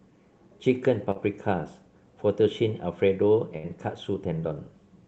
Chicken Paprikas Fettuccine Alfredo and Katsu Tendon